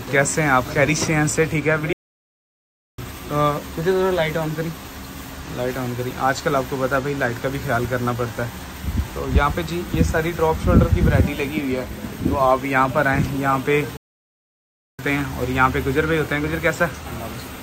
कैसे हैं आप खैरी से हैं से ठीक है वीडियो तो मुझे थोड़ा लाइट ऑन करी लाइट ऑन करी आजकल आपको पता है भाई लाइट का भी ख्याल करना पड़ता है तो यहाँ पे जी ये सारी ड्रॉप शोल्डर की वैरायटी लगी हुई है तो आप यहाँ पर आएँ यहाँ पे होते हैं और यहाँ पे गुजर भाई होते हैं गुजर कैसा